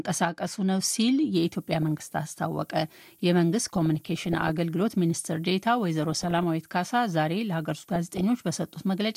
በመንቀሳቀሱ ነው ሲል የኢትዮጵያ መንግስት አስታወቀ። የመንግስት ኮሚኒኬሽን አገልግሎት ሚኒስትር ዴታ ወይዘሮ ሰላማዊት ካሳ ዛሬ ለሀገር ውስጥ ጋዜጠኞች በሰጡት መግለጫ